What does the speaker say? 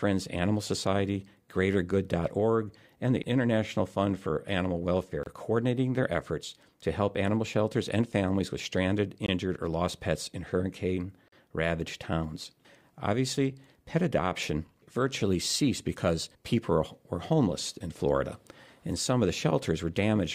Friends Animal Society, GreaterGood.org, and the International Fund for Animal Welfare coordinating their efforts to help animal shelters and families with stranded, injured, or lost pets in hurricane ravaged towns. Obviously, pet adoption virtually ceased because people were homeless in Florida, and some of the shelters were damaged